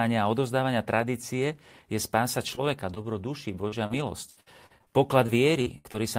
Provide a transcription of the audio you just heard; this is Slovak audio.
a odozdávania tradície je spása človeka, dobro duši, Božia milosť. Poklad viery, ktorý sa